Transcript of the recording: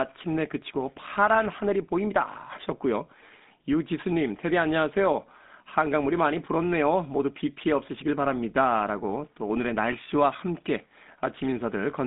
마침내 그치고 파란 하늘이 보입니다 하셨고요. 유지수님 테디 안녕하세요. 한강물이 많이 불었네요. 모두 비 피해 없으시길 바랍니다. 라고 또 오늘의 날씨와 함께 아침 인사들